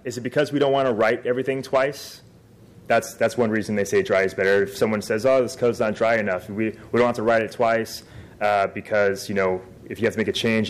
is it because we don't want to write everything twice? That's that's one reason they say dry is better. If someone says, "Oh, this code's not dry enough," we we don't have to write it twice uh, because you know if you have to make a change,